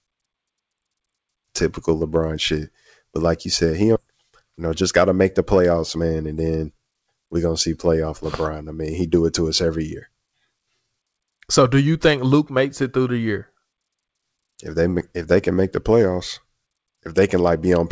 Typical LeBron shit. But like you said, he You know, just got to make the playoffs, man, and then we gonna see playoff LeBron. I mean, he do it to us every year. So, do you think Luke makes it through the year? if they if they can make the playoffs, if they can like be on